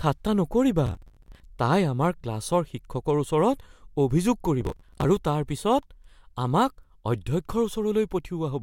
ঠাট্টা নকৰিবা। তাই আমাৰ ক্লাচৰ শিক্ষকৰ ওচৰত অভিযোগ কৰিব আৰু তাৰ পিছত আমাক অধ্যক্ষৰ ওচৰলৈ পঠিওৱা